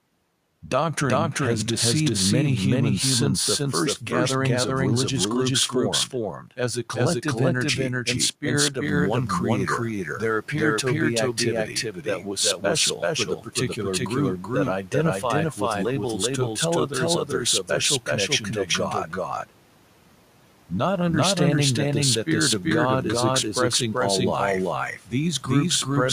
Doctrine has deceived many humans since the first gatherings of religious groups formed. As a collective energy and spirit of one creator, there appeared to be activity that was special for the particular group that identified with labels to tell others of their special connection to God not understanding that the Spirit of God is expressing all life. These groups spread